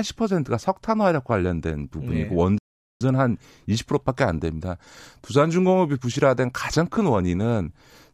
80%가 석탄화력 관련된 부분이고 네. 원전 한 20%밖에 안 됩니다. 두산중공업이 부실화된 가장 큰 원인은